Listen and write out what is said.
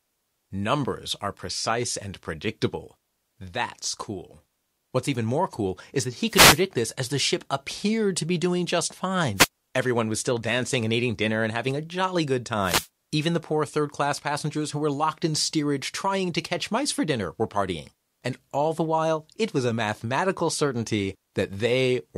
Numbers are precise and predictable. That's cool. What's even more cool is that he could predict this as the ship appeared to be doing just fine. Everyone was still dancing and eating dinner and having a jolly good time. Even the poor third class passengers who were locked in steerage trying to catch mice for dinner were partying. And all the while, it was a mathematical certainty that they